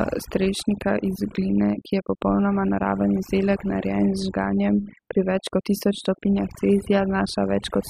strešnika iz gline, ki je popolnoma naraven izdelek, narejen z žganjem pri več kot tisoč stopinjah Celzija, znaša več kot